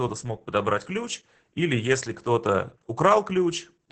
кто-то смог подобрать ключ, или если кто-то украл ключ, то